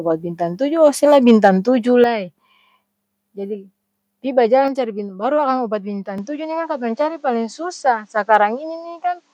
obat bintan tuju, ose lai bintan tuju lai, jadi pi bajalang cari bint baru aa obat bintang tuju ni kang katong cari paleng susaah sakarang ini ni kan,